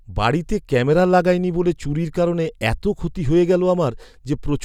বাড়িতে ক্যামেরা লাগাই নি বলে চুরির কারণে এতো ক্ষতি হয়ে গেলো আমার যে প্রচণ্ড